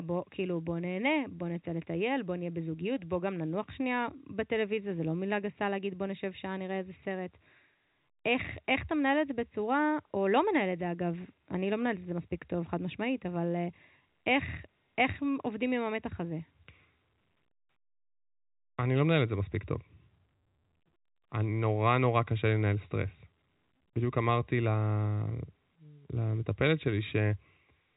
בוא, כאילו, בוא נהנה, בוא נצא לטייל, בוא נהיה בזוגיות, בוא גם ננוח שנייה בטלוויזיה, זה לא מילה גסה להגיד בוא נשב שעה, נראה איזה סרט. איך, איך אתה מנהל את זה בצורה, או לא מנהל את זה אגב, אני לא מנהלת את זה מספיק טוב, חד משמעית, אבל אה, איך, איך עובדים עם המתח הזה? אני לא מנהל את זה מספיק טוב. אני נורא נורא קשה לי לנהל סטרס. בדיוק אמרתי ל... למטפלת שלי שלפעמים